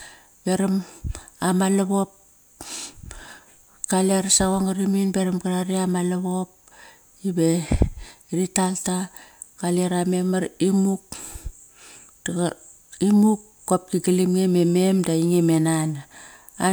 peram ama lavop. Kale ara saqong ngari min peram garare ama lavop ve ritalta. Kalera memar imuk, imuk qopki galam nge me mem dainge me nan